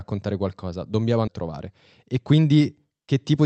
raccontare qualcosa, dobbiamo trovare. E quindi che tipo